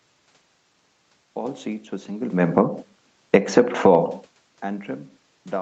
All seats were single member, except for Antrim, Down